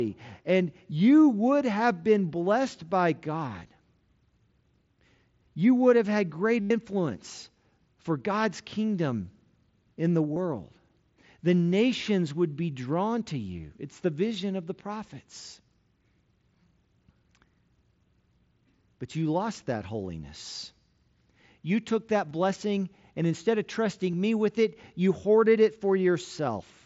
and you would have been blessed by God. You would have had great influence for God's kingdom in the world. The nations would be drawn to you. It's the vision of the prophets. But you lost that holiness. You took that blessing and instead of trusting me with it, you hoarded it for yourself.